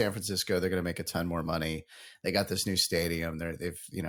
San Francisco, they're going to make a ton more money. They got this new stadium. They're they've you